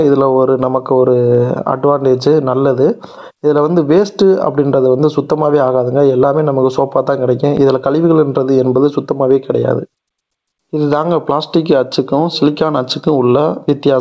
இதில் ஒரு நமக்கு ஒரு அட்வான்டேஜு நல்லது இதில் வந்து வேஸ்ட்டு அப்படின்றது வந்து சுத்தமாகவே ஆகாதுங்க எல்லாமே நமக்கு சோப்பாக தான் கிடைக்கும் இதில் கழிவுகள்ன்றது என்பது சுத்தமாகவே கிடையாது இதுதாங்க பிளாஸ்டிக் அச்சுக்கும் சிலிக்கான் அச்சுக்கும் உள்ள வித்தியாசம்